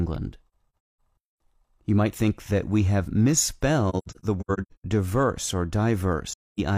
England. You might think that we have misspelled the word diverse or diverse, I